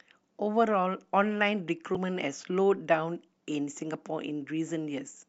overall online recruitment has slowed down in Singapore in recent years